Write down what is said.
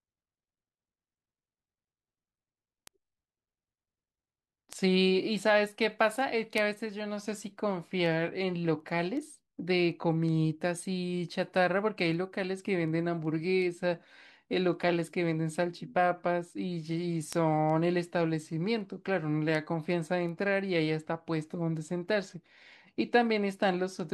Sí, y ¿sabes qué pasa? Es que a veces yo no sé si confiar en locales de comiditas y chatarra, porque hay locales que venden hamburguesa, eh, locales que venden salchipapas y, y son el establecimiento. Claro, no le da confianza de entrar y ahí está puesto donde sentarse. Y también están los otros